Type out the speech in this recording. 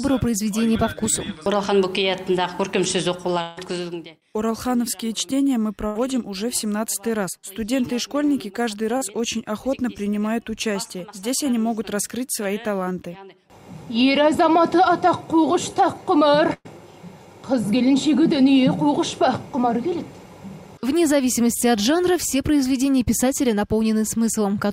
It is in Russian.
выбрал произведение по вкусу. Уралхановские чтения мы проводим уже в 17 раз. Студенты и школьники каждый раз очень охотно принимают участие. Здесь они могут раскрыть свои таланты. Қыз келіншегі дүние қуғышпақ құмар келеді Вне зависимости от жанра, все произведения писателя наполнены смыслом,